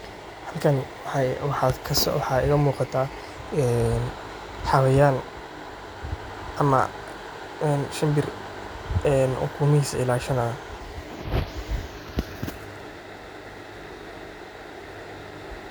Xalkan waxaa iga muuqataa een xawayan ama shimbir ukumihisa ilashanaayo.